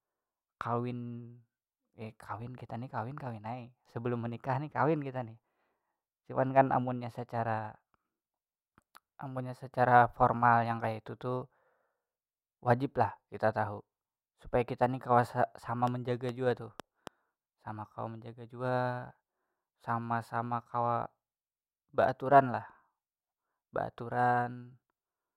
kawin eh kita ni kawin kawin ai sebelum menikah ni kawin kita ni, cuman kan amunnya secara amunnya secara formal yang kayatu tu wajib lah kita tahu supaya kita ni se- sama menjaga jua tu, sama kawa menjaga jua, sama sama kawa baaturan lah baaturan